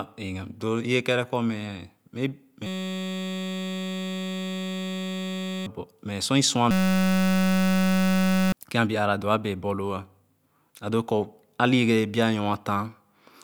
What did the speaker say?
su ãã ìì bee kɛɛrɛ kor mɛ sor i sua kèn a bee aara doo abee borloo a kor alì egere bee bìa nɔɔ atàh